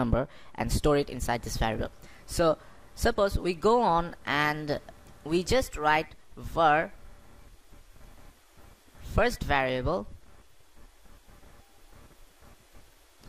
number and store it inside this variable so suppose we go on and we just write var first variable